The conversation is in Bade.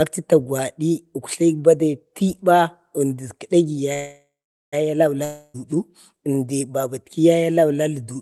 akchi ta gwadi uktlayik bade pidda, əmdi kəgiyayi ya laulali dudu. zmdi babatki yaye ya laulali